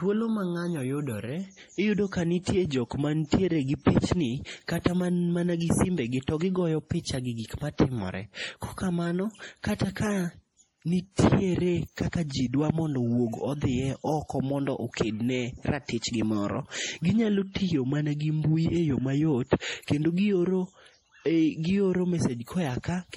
thuolo ma ng'anyo yudore , iyudo ka nitie jok mantiere gi pichni kata man mana gi simbe to gigoyo picha gi gik matimore. Kokamano kata ka nitiere kaka jii dwa mondo owoug oko mondo oked ne ratichgi moro, ginyalo tiyo mana gi mbui e yo mayot kendo gioro e gioro message koya kaa